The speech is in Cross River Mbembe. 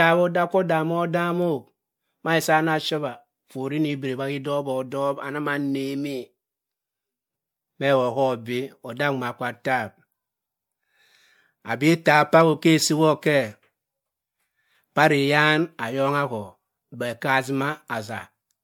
atawo odah moh odam mo masan ashiwa ifuri nne biri beh edo woh odop aneng mah animi beh woh ohop bi odak wumo kwa atawap abi-ita awoki esi wokeh pari yan ayongh hoh beh kah atimeh asah